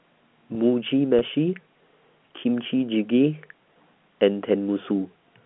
Mugi Meshi Kimchi Jjigae and Tenmusu